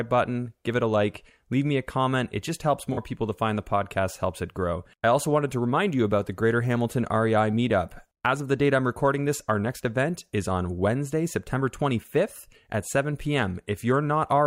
button, give it a like, leave me a comment. It just helps more people to find the podcast, helps it grow. I also wanted to remind you about the Greater Hamilton REI meetup. As of the date I'm recording this, our next event is on Wednesday, September 25th at 7 p.m. If you're not